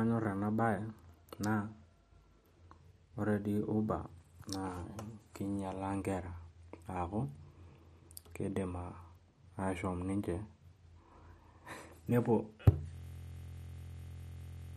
enabae, naa, ore di uber, naa kinyalaa nkera, aku, kidim ashom ninche nepuo,